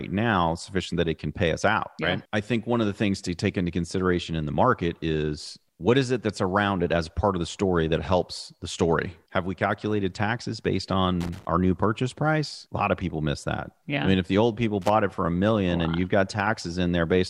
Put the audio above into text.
now sufficient that it can pay us out? Yeah. Right. I think one of the things to take into consideration in the market is what is it that's around it as part of the story that helps the story? Have we calculated taxes based on our new purchase price? A lot of people miss that. Yeah. I mean, if the old people bought it for a million a and you've got taxes in there based